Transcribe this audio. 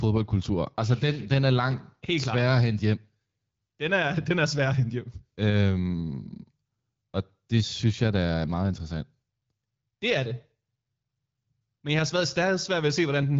fodboldkultur. Altså, den, den er langt Helt sværere at hente hjem. Den er, den er svær at hente hjem. Øhm, og det synes jeg, der er meget interessant. Det er det. Men jeg har stadig svært, svært ved at se, hvordan den